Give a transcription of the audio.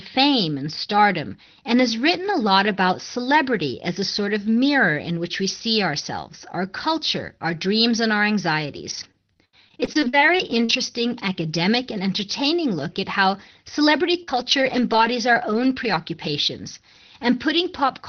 fame and stardom and has written a lot about celebrity as a sort of mirror in which we see ourselves, our culture, our dreams, and our anxieties. It's a very interesting academic and entertaining look at how celebrity culture embodies our own preoccupations and putting pop